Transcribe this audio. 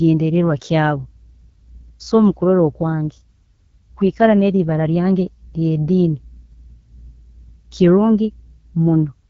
ekigendererwa kyaabo, so mukurola okwange kwikara neryo ibara eri bandukire kirungi muno muno